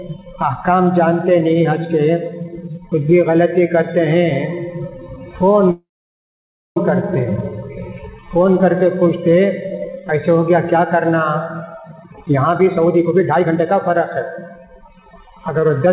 अहकाम जानते नहीं हज के कुछ भी गलती करते हैं फ़ोन करते हैं फ़ोन करके पूछते ऐसे हो गया क्या करना यहाँ भी सऊदी को भी ढाई घंटे का फ़र्क है अगर वो